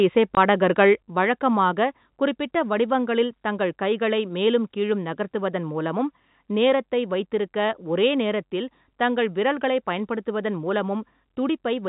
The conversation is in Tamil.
இசைப் பாடகர்கள் வழக்கமாக குறிப்பிட்ட வடிவங்களில் தங்கள் கைகளை மேலும் கீழும் நகர்த்துவதன் மூலமும், நேரத்தை வைத்திருக்க ஒரே நேரத்தில் தங்கள் விரல்களைப் பயன்படுத்துவதன் மூலமும் துடிப்பை